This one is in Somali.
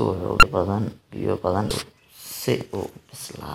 wuxuu u biyo badan si uu u bislaado.